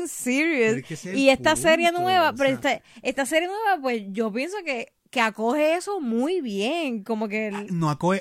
serious. y esta serie nueva, pero esta, serie nueva, pues yo pienso que que acoge eso muy bien, como que... Ah, no acoge,